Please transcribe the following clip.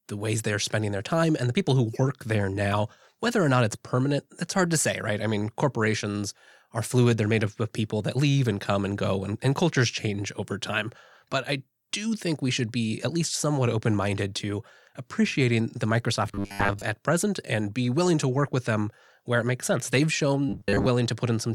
the ways they're spending their time and the people who work there now. Whether or not it's permanent, it's hard to say, right? I mean, corporations are fluid. They're made up of people that leave and come and go, and, and cultures change over time. But I do think we should be at least somewhat open minded to appreciating the Microsoft we have at present and be willing to work with them where it makes sense. They've shown they're willing to put in some